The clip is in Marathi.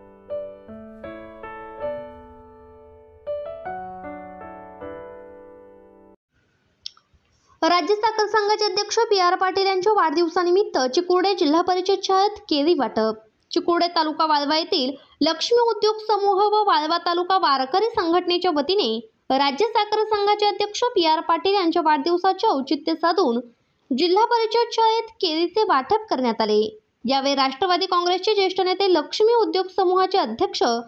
राज्य साखर संघाचे अध्यक्ष पी आर पाटील यांच्या वाढदिवसानिमित्त चिकुर्डे जिल्हा परिषद शाळेत केली वाटप चिकुर्डे तालुका वाळवा येथील लक्ष्मी उद्योग समूह व वाळवा तालुका वारकरी संघटनेच्या वतीने राज्य साखर संघाचे अध्यक्ष पी आर पाटील यांच्या वाढदिवसाचे औचित्य साधून जिल्हा परिषद शाळेत केळीचे वाटप करण्यात आले यावेळी राष्ट्रवादी काँग्रेसचे ज्येष्ठ नेते लक्ष्मी उद्योग समूहाचे अध्यक्ष